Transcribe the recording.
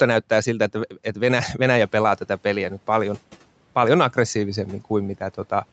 näyttää siltä, että, että Venäjä, Venäjä pelaa tätä peliä nyt paljon, paljon aggressiivisemmin kuin mitä tota,